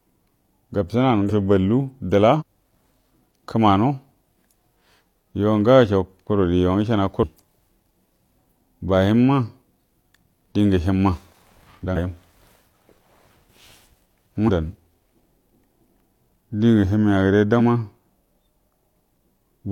gab cinanə ballu dəla kəmano yo ngasho kuruli yima ishanə ga bahimma dingə himma dangə bahim ngundanə dingə himya gəre bahimma